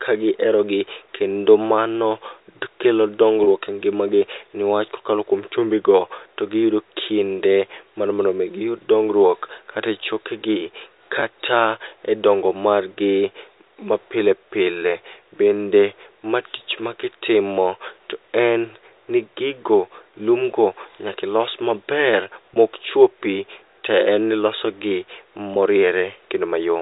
ka giherogi. Kendo mano kelo dongruok e ngima gi, niwach kokalo kuom chumbi go, to giyudo kinde mar mondo mi giyud dongruok. Kata e choke gi, kata e dongo margi mapile pile. Bende ma tich ma kitimo, to en ni gigo, lum go, nyakilos maber mok chuopi. To en nilosogi moriere kendo mayom.